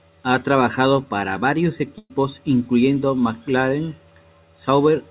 Ha trabajado para varios equipos, incluyendo McLaren, Sauber